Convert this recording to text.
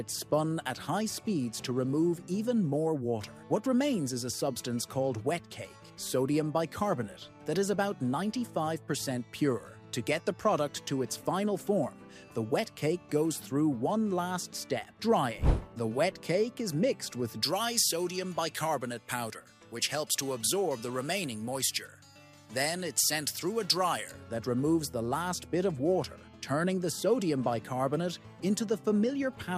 it's spun at high speeds to remove even more water. What remains is a substance called wet cake, sodium bicarbonate, that is about 95% pure. To get the product to its final form, the wet cake goes through one last step, drying. The wet cake is mixed with dry sodium bicarbonate powder, which helps to absorb the remaining moisture. Then it's sent through a dryer that removes the last bit of water turning the sodium bicarbonate into the familiar powder